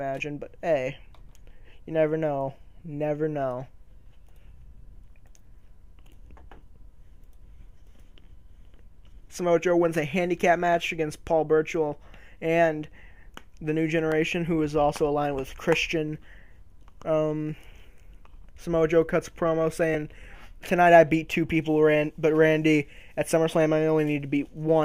imagine. But hey, you never know. Never know. Samoa Joe wins a handicap match against Paul Burchill and the New Generation, who is also aligned with Christian. Um, Samoa Joe cuts promo saying tonight I beat two people, but Randy, at SummerSlam, I only need to beat one